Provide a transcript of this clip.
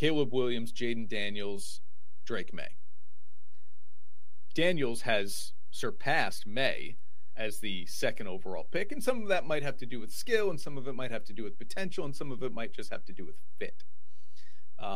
Caleb Williams, Jaden Daniels, Drake May. Daniels has surpassed May as the second overall pick, and some of that might have to do with skill, and some of it might have to do with potential, and some of it might just have to do with fit.